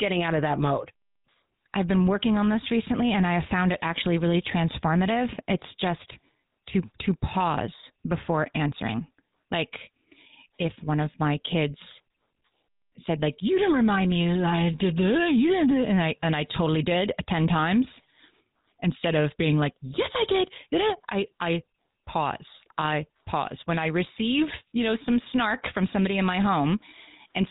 getting out of that mode. I've been working on this recently and I have found it actually really transformative. It's just to to pause before answering. Like if one of my kids said like you didn't remind me that I did the you didn't do and I and I totally did 10 times instead of being like yes I did I I pause I pause when I receive you know some snark from somebody in my home instead